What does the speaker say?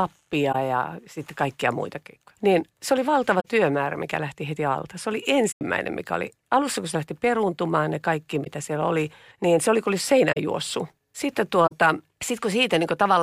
Lappia ja sitten kaikkia muita keikkoja. Niin se oli valtava työmäärä, mikä lähti heti alta. Se oli ensimmäinen, mikä oli alussa, kun se lähti peruuntumaan ne kaikki, mitä siellä oli, niin se oli kuin seinä juossu. Sitten tuota, sit kun siitä niin tavallaan